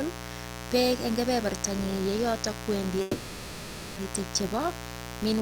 beek eng keberbertanyin yeyoto kowendi tigitik chebo